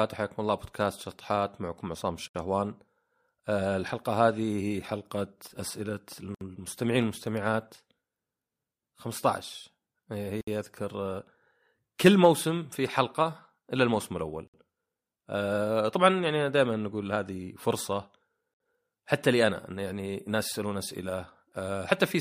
حياكم الله بودكاست شطحات معكم عصام الشهوان آه، الحلقة هذه هي حلقة أسئلة المستمعين والمستمعات 15 هي أذكر آه، كل موسم في حلقة إلا الموسم الأول آه، طبعا يعني دائما نقول هذه فرصة حتى لي أنا يعني ناس يسألون أسئلة حتى في